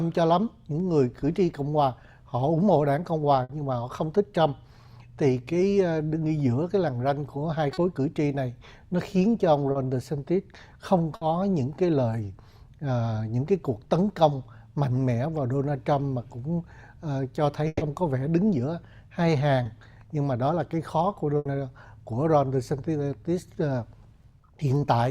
Trump cho lắm những người cử tri cộng hòa họ ủng hộ đảng cộng hòa nhưng mà họ không thích Trump thì cái à, đứng giữa cái làn ranh của hai khối cử tri này nó khiến cho ông Ron DeSantis không có những cái lời uh, những cái cuộc tấn công mạnh mẽ vào Donald Trump mà cũng uh, cho thấy ông có vẻ đứng giữa hai hàng nhưng mà đó là cái khó của Donald của Ron DeSantis uh, hiện tại